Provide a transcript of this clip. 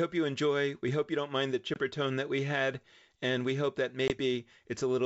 hope you enjoy. We hope you don't mind the chipper tone that we had, and we hope that maybe it's a little